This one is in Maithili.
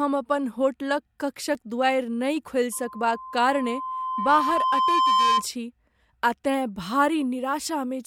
हम अपन होटलक कक्षक दुआरि नहि खोलि सकबाक कारणेँ बाहर अटकि गेल छी आ तेँ भारी निराशामे